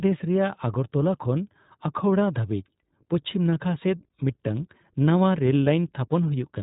ᱨᱮᱭᱟᱜ ᱟᱜᱚᱨᱛᱚᱞᱟ ᱠᱷᱚᱱ ᱟᱠᱷᱟᱩᱲᱟ ᱫᱷᱟᱹᱵᱤᱡ ᱯᱩᱪᱷᱤᱢ ᱱᱟᱠᱷᱟ ᱥᱮᱫ ᱢᱤᱫᱴᱟᱝ ᱱᱟᱣᱟ ᱨᱮᱞᱞᱟᱭᱤᱱ ᱛᱷᱟᱯᱚᱱ ᱦᱩᱭᱩᱜ